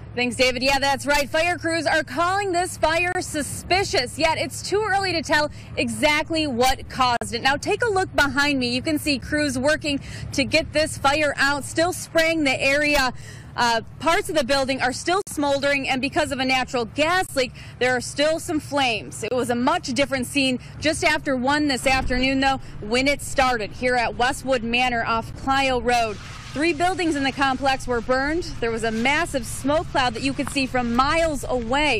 Thanks, David. Yeah, that's right. Fire crews are calling this fire suspicious, yet it's too early to tell exactly what caused it. Now, take a look behind me. You can see crews working to get this fire out, still spraying the area. Uh, parts of the building are still smoldering, and because of a natural gas leak, there are still some flames. It was a much different scene just after 1 this afternoon, though, when it started here at Westwood Manor off Clio Road. Three buildings in the complex were burned. There was a massive smoke cloud that you could see from miles away.